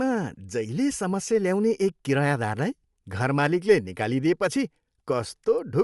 जहिले समस्या ल्याउने एक किरयादारलाई घरमालिकले निकालिदिएपछि कस्तो